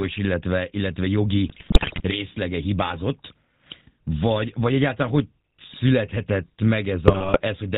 illetve, illetve jogi részlege hibázott, vagy, vagy egyáltalán hogy születhetett meg ez, a, ez hogy